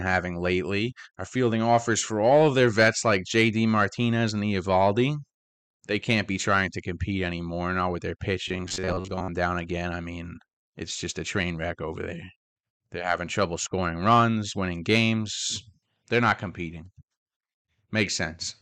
having lately are fielding offers for all of their vets like J.D. Martinez and Eovaldi. They can't be trying to compete anymore, not with their pitching, Sale's going down again. I mean, it's just a train wreck over there. They're having trouble scoring runs, winning games. They're not competing. Makes sense.